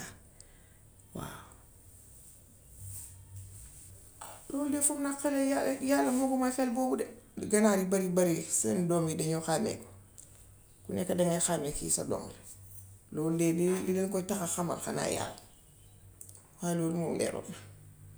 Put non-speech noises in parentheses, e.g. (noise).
Waaw. Loolu defe naa xel yal (hesitation) yàlla moo ko may xel boobu de. Lu ganaar yi bare bare seen doom yi dañoo xàmmeeku. Ku nekk dangay xàmmee kii sa doom. Lool dee dee dee li leen koy tax a xamal xanaa yàlla. Waaye loolu moom leeruma.